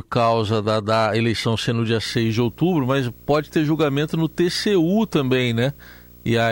causa da, da eleição ser no dia 6 de outubro, mas pode ter julgamento no TCU também, né? E